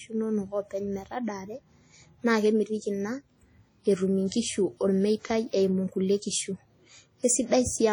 inonok openy metadaare naa kemitiki ina ishu nkishu etum ormeitai eimu kulie kishu, kesidai sii